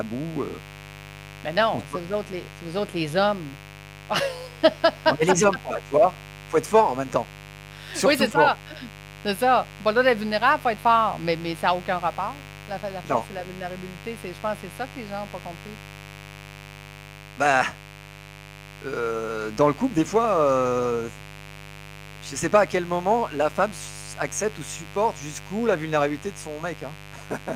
tabou. Mais non, c'est vous, autres les, hommes. on est les hommes, tu vois. faut être fort en même temps. oui, c'est ça. C'est ça. Pas le vulnérable, il faut être fort. Mais, mais ça n'a aucun rapport. La, la force et la vulnérabilité. Je pense que c'est ça que les gens n'ont pas compris. Ben, dans le couple, des fois, euh, je ne sais pas à quel moment la femme accepte ou supporte jusqu'où la vulnérabilité de son mec. Hein.